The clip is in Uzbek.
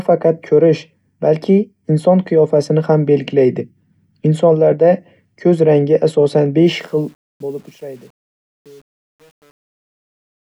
nafaqat ko‘rish, balki inson qiyofasini ham belgilaydi. Insonlarda ko‘z rangi asosan besh xil bo‘lib uchraydi: ko‘k, yashil, jigarrang,